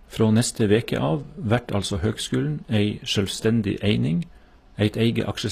Frå neste veke av vert altså høgskulen ei sjølvstendig eining, eit eige